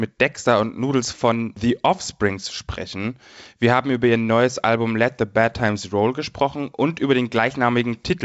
mit Dexter und Noodles von The Offspring zu sprechen. Wir haben über ihr neues Album Let the Bad Times Roll gesprochen und über den gleichnamigen